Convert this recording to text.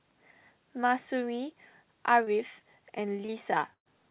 Mahsuri Ariff and Lisa